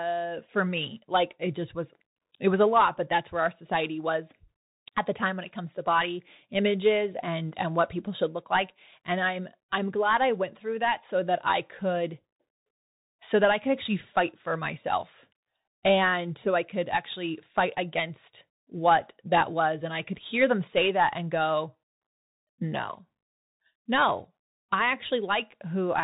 for me. Like, it just was, it was a lot, but that's where our society was at the time when it comes to body images and and what people should look like and i'm i'm glad i went through that so that i could so that i could actually fight for myself and so i could actually fight against what that was and i could hear them say that and go no no, I actually like who I